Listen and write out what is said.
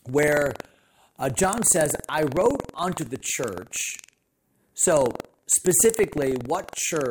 where uh, John says, I wrote unto the church. So, specifically, what church